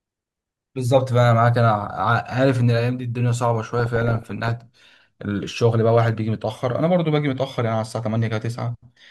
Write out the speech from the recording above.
بالظبط بقى انا معاك انا ع- عارف ان الايام دي الدنيا صعبه شويه فعلا في انها الشغل بقى واحد بيجي متاخر انا برضو باجي متاخر يعني على الساعه 8 كده 9